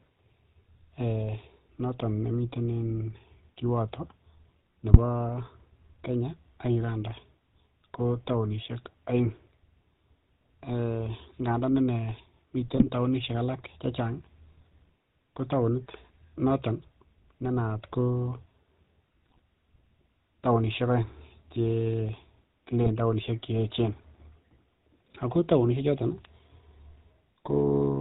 um noton nemiten kiwato nebo Kenya ak Uganda ko taonisiek aeng, um ingadaan ine miten taonisiek alak chechang ih ko taonit nenaat ko taonisiek aeng. Kilen taonisiek cheechen ako taonisiek choton ih ko